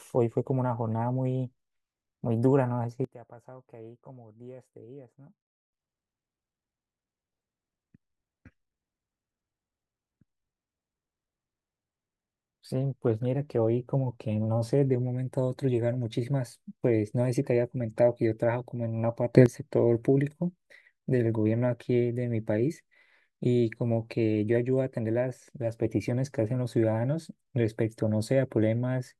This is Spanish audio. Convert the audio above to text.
hoy fue como una jornada muy, muy dura, no sé si te ha pasado que hay como días de días, ¿no? Sí, pues mira que hoy como que no sé, de un momento a otro llegaron muchísimas, pues no sé si te había comentado que yo trabajo como en una parte del sector público del gobierno aquí de mi país y como que yo ayudo a atender las, las peticiones que hacen los ciudadanos respecto, no sé, a problemas